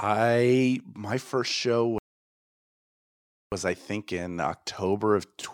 I my first show was I think in October of